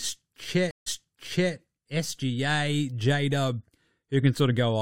least Chet, SGA, J Dub, who can sort of go